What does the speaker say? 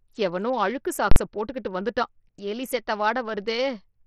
எவனோ அழுக்கு சாக்ஸ போட்டுக்கிட்டு வந்துட்டான், எலி செத்த வாட வருதே.